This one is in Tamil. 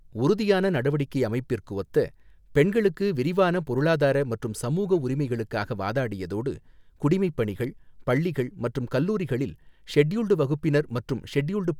உறுதியான நடவடிக்கை அமைப்பிற்கு ஒத்த, பெண்களுக்கு விரிவான பொருளாதார மற்றும் சமூக உரிமைகளுக்காக வாதாடியதோடு குடிமைப் பணிகள், பள்ளிகள் மற்றும் கல்லூரிகளில் ஷெட்யூல்டு வகுப்பினர் மற்றும் ஷெட்யூல்டு